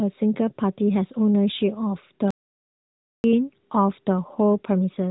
a single party has ownership of the hygiene of the whole premise